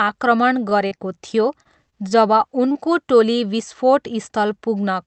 आक्रमण गरेको थियो जब उनको टोली विस्फोटस्थल पुग्न